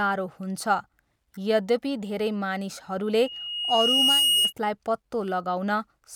गाह्रो हुन्छ, यद्यपि धेरै मानिसहरूले अरूमा यसलाई पत्तो लगाउन